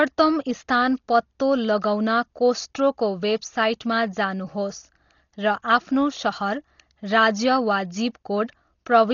निकटतम स्थान पत्तो लगाउन कोस्ट्रोको वेबसाइटमा जानुहोस् र आफ्नो सहर, राज्य, वा जिप कोड